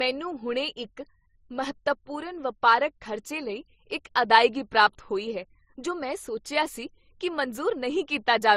ਮੈਨੂੰ ਹੁਣੇ ਇੱਕ ਮਹੱਤਵਪੂਰਨ ਵਪਾਰਕ ਖ਼ਰਚੇ ਲਈ ਇੱਕ ਅਦਾਇਗੀ ਪ੍ਰਾਪਤ ਹੋਈ ਹੈ ਜੋ ਮੈਂ ਸੋਚਿਆ ਸੀ ਕੀ ਮਨਜ਼ੂਰ ਨਹੀਂ ਕੀਤਾ